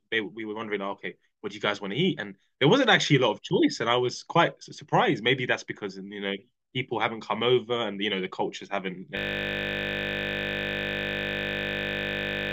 they we were wondering, "Oh, okay, what do you guys want to eat? And there wasn't actually a lot of choice, and I was quite su- surprised. Maybe that's because um, you know people haven't come over, and you know the cultures haven't